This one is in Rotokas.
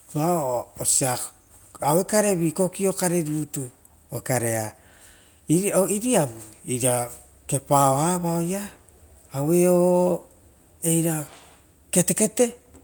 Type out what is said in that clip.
vaoia aae karevi kokio kare. Okarea iriavu iria kepa aue era ketekete